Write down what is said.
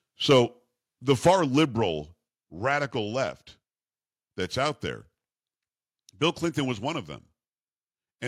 So the far liberal, radical left that's out there, Bill Clinton was one of them.